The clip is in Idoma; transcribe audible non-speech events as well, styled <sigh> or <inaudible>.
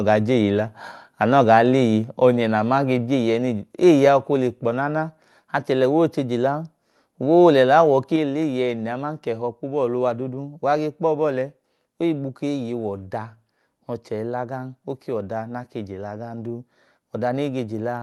ga jeeye la, kano ga leeye, onye na ma ge jeeye <unintelligible> eeyea koo le kpọ naana, achẹ lewa oo chee jelan. Uwa olela wọọ kee leeye ẹnẹ aman k’ẹhọ kpo bọọ ọluwa du duun uwa ge kpọ bọọ lẹ ohigbu keeye wọda n’ọchẹ ilagan oke wọda nake jela gan du. Ọda nege jela